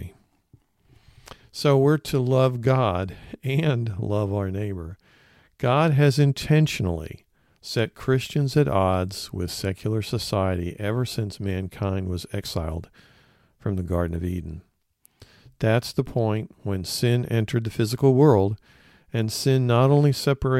So we're to love God and love our neighbor. God has intentionally set Christians at odds with secular society ever since mankind was exiled from the Garden of Eden. That's the point when sin entered the physical world and sin not only separates